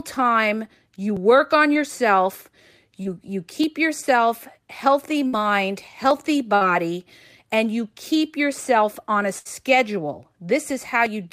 time. You work on yourself. You you keep yourself healthy mind, healthy body, and you keep yourself on a schedule. This is how you